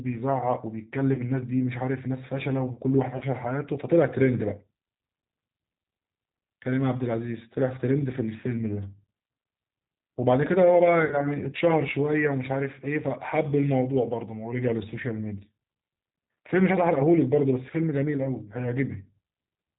بيزعق وبيتكلم الناس دي مش عارف ناس فشله وكل واحد عاش حياته فطلع ترند بقى كريم عبد العزيز طلع ترند في الفيلم ده وبعد كده هو بقى يعني اتشهر شويه ومش عارف ايه فحب الموضوع برضه ما هو رجع للسوشيال ميديا فيلم مش عايز احرقهولك برضه بس فيلم جميل قوي هيعجبك